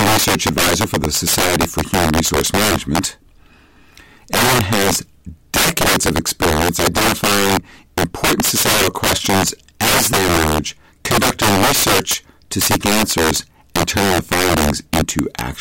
Research Advisor for the Society for Human Resource Management. Ellen has decades of experience identifying important societal questions as they emerge, conducting research to seek answers, and turning the findings into